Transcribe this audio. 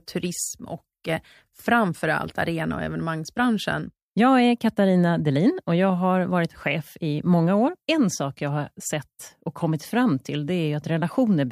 turism och eh, framför allt arena och evenemangsbranschen. Jag är Katarina Delin och jag har varit chef i många år. En sak jag har sett och kommit fram till det är att relationer